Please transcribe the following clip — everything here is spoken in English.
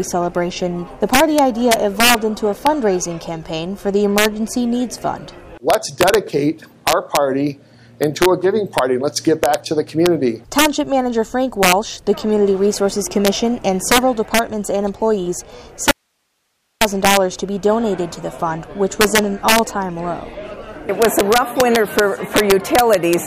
celebration, the party idea evolved into a fundraising campaign for the Emergency Needs Fund. Let's dedicate our party into a giving party. Let's give back to the community. Township Manager Frank Walsh, the Community Resources Commission, and several departments and employees set $3,000 to be donated to the fund, which was at an all-time low. It was a rough winter for, for utilities.